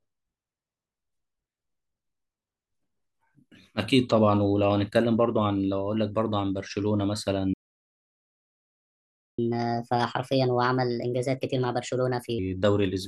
أكيد طبعا ولو هنتكلم برضو عن لو أقول لك برضو عن برشلونة مثلا آه، فحرفيا هو عمل إنجازات كتير مع برشلونة في الدوري